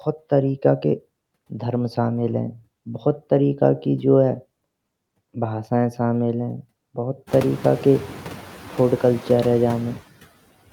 बहुत तरीकन के धर्म शामिल हैं बहुत तरीकन की जो हैं भाषाएँ शामिल हैं। बहुत तरीका के फूड कल्चर हैं जम्मे